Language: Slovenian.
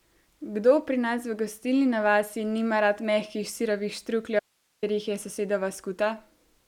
Kdo pri nas v gostilni na vasi nima rad mehkih sirovih štrukljev, katerih je sosedova skuta?